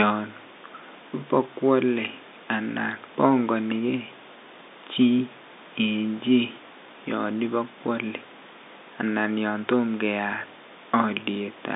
yon bakwale anan kobangani gei chi en iba Kwale anan yon Tomo keyat